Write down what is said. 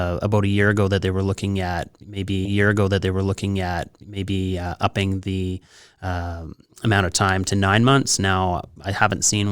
about a year ago that they were looking at maybe uh, upping the um, amount of time to nine months. Now, I haven't seen